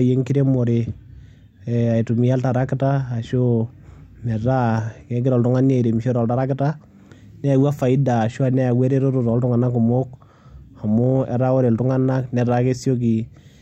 enkiremore alitumia oltiractor ashuu meeta kegirae oltungani airemisho to tractor neyawua faida ashuu asshu nayawua ereteto toltunganak kumok amu eataa koree iltunanak kesioki